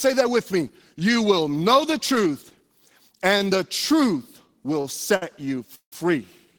say that with me. You will know the truth, and the truth will set you free.